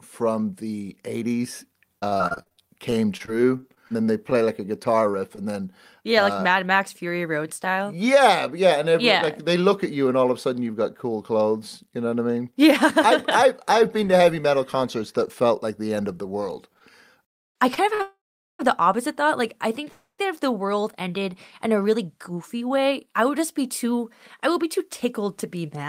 from the 80s uh, came true. And then they play like a guitar riff and then. Yeah, like uh, Mad Max Fury Road style. Yeah, yeah. And every, yeah. Like, they look at you and all of a sudden you've got cool clothes. You know what I mean? Yeah. I've, I've, I've been to heavy metal concerts that felt like the end of the world. I kind of have the opposite thought. Like, I think that if the world ended in a really goofy way, I would just be too, I would be too tickled to be